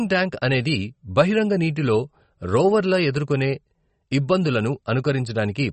tank అనేది బహిరంగ నీటిలో రోవర్ల ఎదుర్కొనే ఇబ్బందులను అనుకరించడానికి